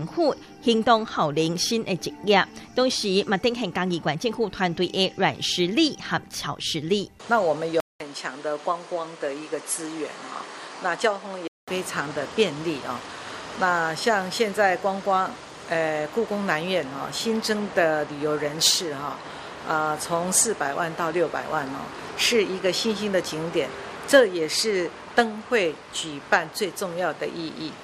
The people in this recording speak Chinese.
乎行动号令新的职业，当时嘛，登向争义关政府团队的院士。力和巧实力，那我们有很强的观光的一个资源啊，那交通也非常的便利啊。那像现在观光，呃，故宫南苑啊，新增的旅游人士啊，啊，从四百万到六百万哦，是一个新兴的景点，这也是灯会举办最重要的意义，